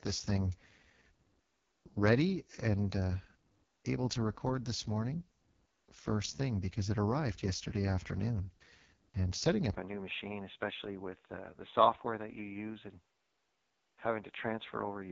this thing ready and uh, able to record this morning first thing because it arrived yesterday afternoon. And setting up a new machine, especially with uh, the software that you use and having to transfer over your